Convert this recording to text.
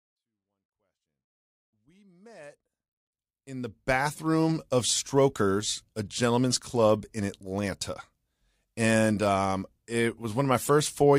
to one question. We met in the bathroom of Strokers, a gentleman's club in Atlanta. And um, it was one of my first